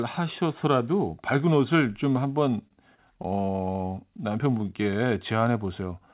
하셔서라도 밝은 옷을 좀 한번, 어, 남편분께 제안해 보세요.